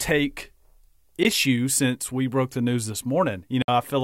take issue since we broke the news this morning. You know, I feel